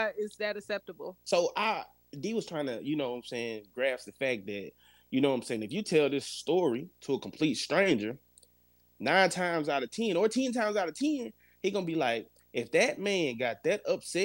is that acceptable? So I D was trying to, you know what I'm saying, grasp the fact that, you know what I'm saying, if you tell this story to a complete stranger, nine times out of ten, or ten times out of ten, he gonna be like, if that man got that upset